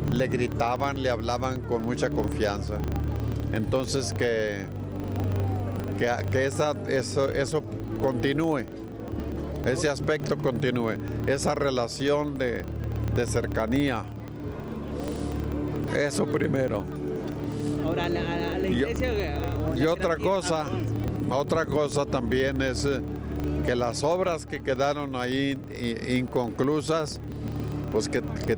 le gritaban, le hablaban con mucha confianza. Entonces que, que, eso, continúe, ese aspecto continúe, esa relación de cercanía. Eso primero. Eh, y otra cosa, otra cosa también es eh, que las obras que quedaron ahí inconclusas, pues que, que